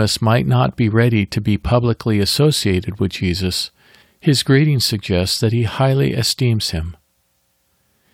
might not be ready to be publicly associated with Jesus, his greeting suggests that he highly esteems him.